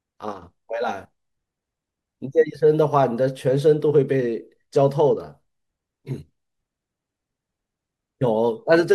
啊回来。你这一身的话，你的全身都会被浇透的。有，但是这